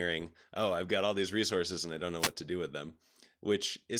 hearing, oh, I've got all these resources and I don't know what to do with them, which is